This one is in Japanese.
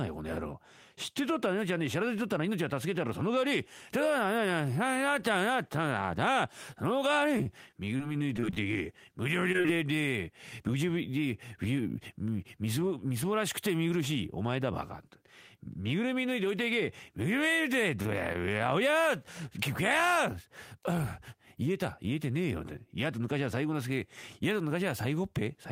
よこの野郎知ってとったな命のね知らずにとったなの助けてやるその代わりただなやややったななその代わり身ぐるみ抜いておいていけむりょりょででむじぶでみそみそらしくて見苦しいお前だバカ身ぐるみ抜いておいていけむぐるみ抜いてどやおやおくや言えた言えてねえよやと抜かじゃ最後の助嫌だ昔は最後っぺ最